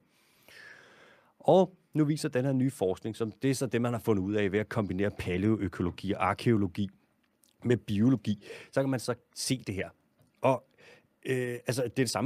Og nu viser den her nye forskning, som det er så det, man har fundet ud af ved at kombinere paleoøkologi og arkeologi med biologi, så kan man så se det her. Og øh, altså, det er det samme